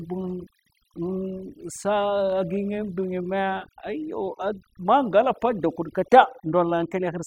sabn sa'a, a gi ngèm bi ngèmè ayaw man gala pats dakud kata ndolola kèla had